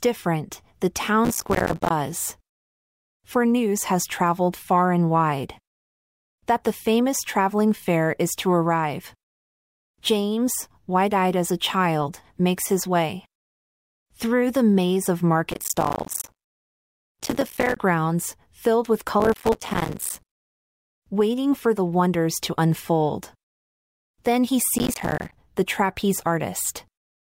different, the town square abuzz. For news has traveled far and wide. That the famous traveling fair is to arrive. James, wide eyed as a child, makes his way through the maze of market stalls to the fairgrounds, filled with colorful tents, waiting for the wonders to unfold. Then he sees her, the trapeze artist.